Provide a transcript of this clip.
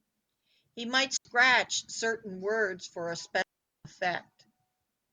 He might scratch certain words for a special effect.